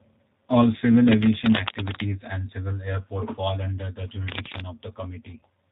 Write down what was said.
All civil aviation activities and civil airports fall under the jurisdiction of the Committee.